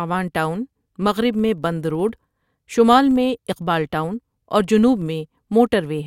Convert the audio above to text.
Awan town, مغرب میں Band road, شمال میں اقبال ٹاؤن اور جنوب میں موٹروے